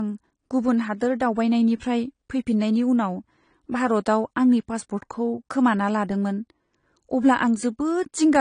आं गुबुन हादोर दावबायनायनिफ्राय फैफिन्नायनि उनाव भारताव आंनि पासप'र्टखौ खोमाना लादोंमोन, अब्ला आं जोबोद जिंगा